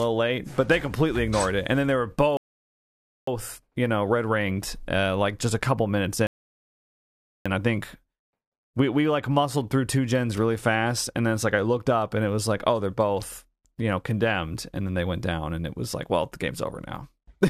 little late, but they completely ignored it. And then they were both, you know, red ringed, uh, like just a couple minutes in. I think we we like muscled through two gens really fast, and then it's like I looked up and it was like, oh, they're both, you know, condemned. And then they went down, and it was like, well, the game's over now.